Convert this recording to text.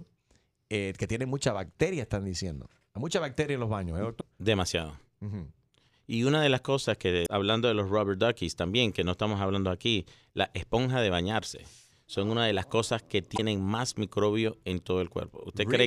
eh, que tienen mucha bacteria, están diciendo. Hay mucha bacteria en los baños, ¿eh, doctor? Demasiado. Y una de las cosas que, hablando de los rubber duckies también, que no estamos hablando aquí, la esponja de bañarse son una de las cosas que tienen más microbios en todo el cuerpo. Usted cree